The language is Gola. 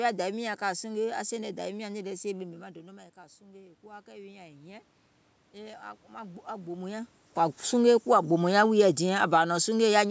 dȧwiim a kȧ sungie, aŋ sèène dȧwiim nyȧŋ nìì lɛ sie e ɓèmè maŋ dono wi mȧŋ e kȧ sungie, è kuwo kɛì wi nyȧŋ e hiɛ̀ŋ,